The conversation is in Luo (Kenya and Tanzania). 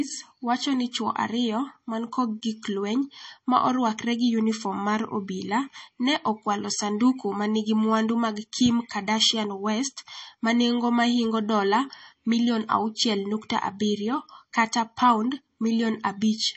wacho ni chwo ariyo man kod gik lweny, ma orwakore gi yunifom mar obila, ne okwalo sanduku ma nigi mwandu mag Kim Kardashian West manengo mahingo dola milion 6.7